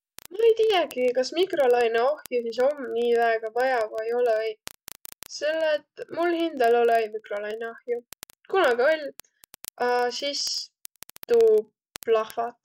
Ma-i tiiägi, kas mikrolainõahju sis om nii väega vaja vai olõ õiq, selle et mul hindäl olõ õiq mikrolainõahju. Kunagi oll', a sis tuu plahvat',